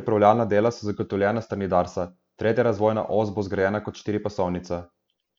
pripravljalna dela so zagotovljena s strani Darsa, tretja razvojna os bo zgrajena kot štiripasovnica.